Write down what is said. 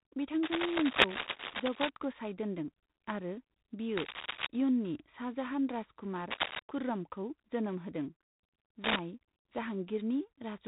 बिथांजोनि मुंखौ जगत ग'साईं दोनदों, आरो बियो इयुननि शाहजाहान राजकुमार खुर्रमखौ जोनोम होदों, जाय जाहांगीरनि